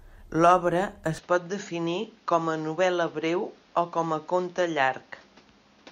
L'obra es pot definir com a novel·la breu o com a conte llarg.